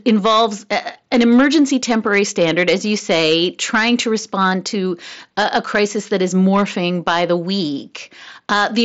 involves a, uh, an emergency temporary standard, as you say, trying to respond to a, a crisis that is morphing by the week. Uh, the